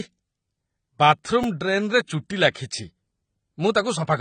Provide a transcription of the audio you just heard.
! Bathroom ଡ୍ରେନ୍‌ରେ ଚୁଟି ଲାଖିଛି । ମୁଁ ତାକୁ ସଫା